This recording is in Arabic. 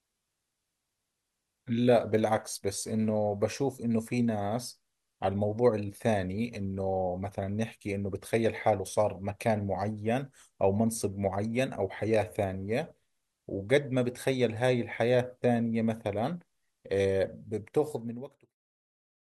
لا بالعكس بس انه بشوف انه في ناس على الموضوع الثاني انه مثلا نحكي انه بتخيل حاله صار مكان معين او منصب معين او حياة ثانية وقد ما بتخيل هاي الحياة الثانية مثلا آه، بتاخذ من وقته كثير قبل ما ينام